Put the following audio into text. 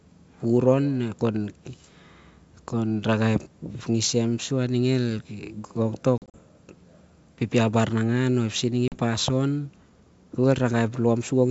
khon ragai ep ngisem sur gong tok pipia baran nangan o- i- pas on apel ragai em lom sur gong